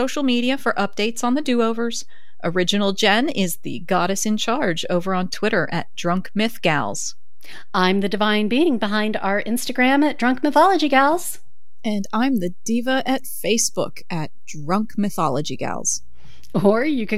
social media for updates on the do overs. Original Jen is the goddess in charge over on Twitter at Drunk Myth Gals. I'm the divine being behind our Instagram at Drunk Mythology Gals. And I'm the diva at Facebook at Drunk Mythology Gals. Or you can